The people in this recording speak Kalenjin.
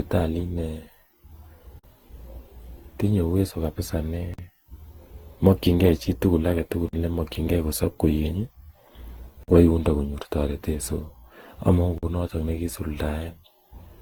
sipitalit netinye uweso kabiza nemokyingen chitugul agetugul nemokyingen kosob koigeny ii kwo yundo konyor toretet so among'u konoton nekisuldaen